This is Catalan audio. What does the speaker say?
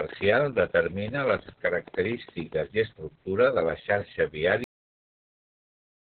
parcial determina les característiques i estructura de la xarxa viària